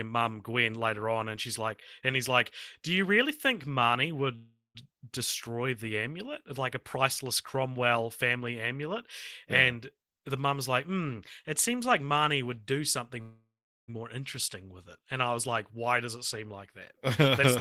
mum Gwen later on, and she's like, and he's like, "Do you really think Marnie would destroy the amulet, like a priceless Cromwell family amulet?" Yeah. And the mum's like, hmm, it seems like Marnie would do something more interesting with it. And I was like, why does it seem like that? That's